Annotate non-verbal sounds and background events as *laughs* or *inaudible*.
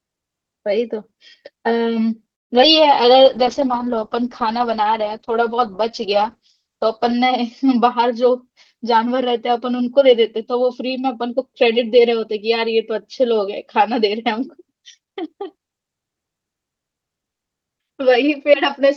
वही तो अम्म, वही है अगर जैसे मान लो अपन खाना बना रहे हैं थोड़ा बहुत बच गया तो अपन ने *laughs* बाहर जो जानवर रहते हैं अपन उनको दे देते तो वो फ्री में अपन को क्रेडिट दे रहे होते कि यार ये तो अच्छे लोग हैं खाना दे रहे हैं हमको *laughs* वही पेड़ अपने